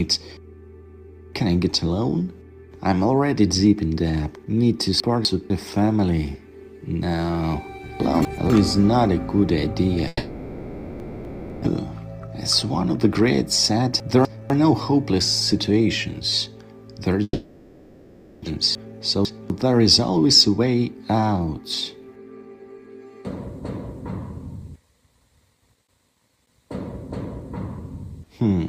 it. Can I get a loan? I'm already deep in debt, need to support a family. No, a loan is not a good idea. do? As one of the greats said, there are no hopeless situations, there are decisions. So there is always a way out. Hmm,